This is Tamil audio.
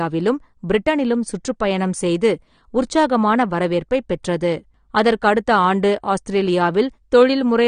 பிரிட்டனிலும் சுற்றுப்பயணம் செய்து, உற்சாகமான வரவேற்பைப் பெற்றது, அதற்கு அடுத்த ஆண்டு ஆஸ்திரேலியாவில் தொழில்முறை